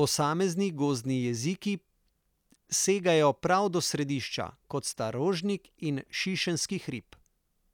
Posamezni gozdni jeziki segajo prav do središča, kot sta Rožnik in Šišenski hrib.